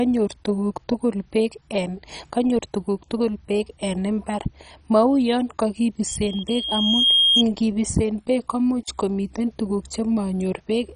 konyor tuguk tugul beek en imbar, mou yon ko kibisen beek; amun ingibisen beek komuch komiten tuguk che monyor beek